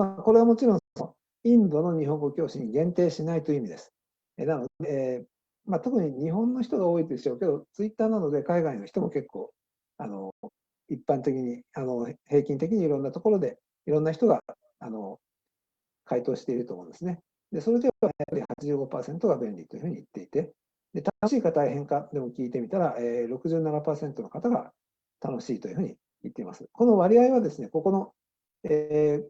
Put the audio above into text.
まあ、これはもちろんのインドの日本語教師に限定しないという意味です。えなので、えー、まあ、特に日本の人が多いでしょうけど、ツイッターなので海外の人も結構、あの、一般的に、あの、平均的にいろんなところで、いろんな人が、あの、回答していると思うんですね。で、それではやっぱり85%が便利というふうに言っていて、で楽しいか大変かでも聞いてみたら、えー、67%の方が楽しいというふうに言っています。この割合はですね、ここの、えー、